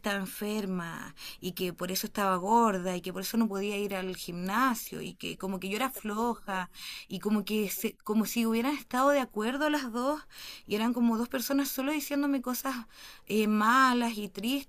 estaba enferma, y que por eso estaba gorda, y que por eso no podía ir al gimnasio, y que como que yo era floja, y como que se- como si hubieran estado de acuerdo las dos dos y eran como dos personas solo diciéndome cosas eh, malas y tristes,